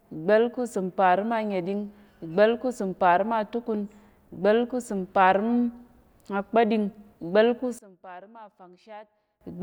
igba̱l ku səm parəm a nyeɗing, igba̱l ku səm parəm a túkun, igba̱l ku səm parəm a kpa̱ɗing, igba̱l ku səm parəm a fangshat,